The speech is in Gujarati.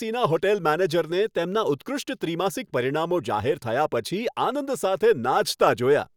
હોટેલ મેનેજરને તેમના ઉત્કૃષ્ટ ત્રિમાસિક પરિણામો જાહેર થયા પછી આનંદ સાથે નાચતા જોયા.